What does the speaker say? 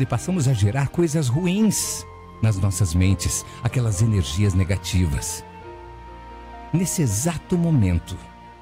e passamos a gerar coisas ruins nas nossas mentes, aquelas energias negativas. Nesse exato momento,